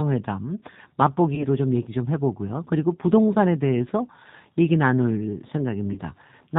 정상회담 맛보기로 좀 얘기 좀 해보고요. 그리고 부동산에 대해서 얘기 나눌 생각입니다.